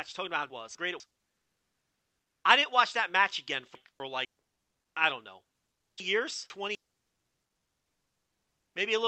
talking about how great it was. I didn't watch that match again for like, I don't know, 20 years? Maybe a